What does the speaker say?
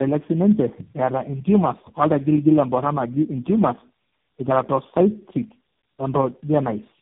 elelek siininche eeta intumors oltagiligil emboron naji intumors ekeratocystic odontogenice.